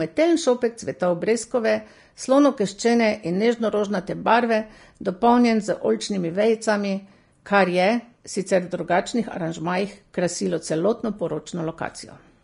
umetelen šopek cvetov breskove, slonokoščene in nežno rožnate barve, dopolnjen z oljčnimi vejicami, kar je, sicer v drugačnih aranžmajih, krasilo celotno poročno lokacijo.